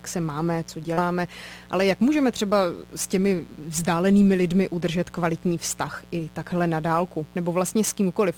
se máme, co děláme, ale jak můžeme třeba s těmi vzdálenými lidmi udržet kvalitní vztah i takhle na dálku, nebo vlastně s kýmkoliv,